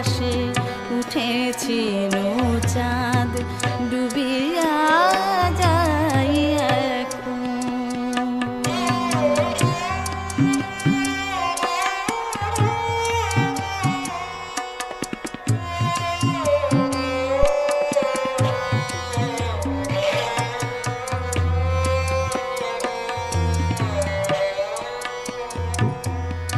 উঠেছিল চাঁদ ডুবিয়া যায়